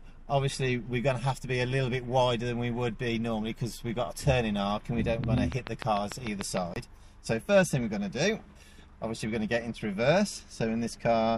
obviously we're going to have to be a little bit wider than we would be normally because we've got a turning arc and we don't want to hit the cars either side. So first thing we're going to do, obviously we're going to get into reverse. So in this car,